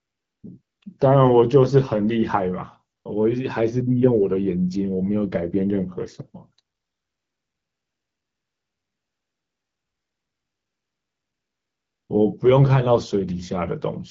当然，我就是很厉害嘛，我一还是利用我的眼睛，我没有改变任何什么，我不用看到水底下的东